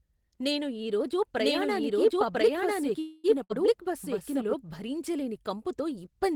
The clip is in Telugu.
నేను ఈ రోజు ప్రయాణానికి పబ్లిక్ బస్సు ఎక్కినప్పుడు బస్సులో భరించలేని కంపుతో ఇబ్బందిగా